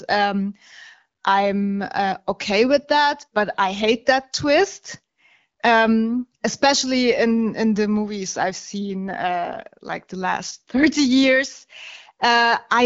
um, i'm uh, okay with that but i hate that twist um, especially in in the movies i've seen uh, like the last 30 years uh, I